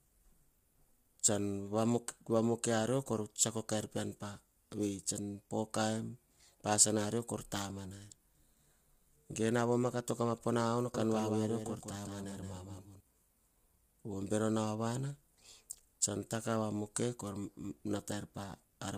Tsan vamoke arior, tsiako kaim peor ge poka em pah asina rior kor tamana naer ma vone bero nauova. Tsan kah vamoke nataer pa